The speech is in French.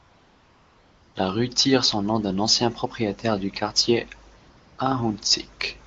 La rue tire son nom d'un ancien propriétaire du quartier Ahuntsic.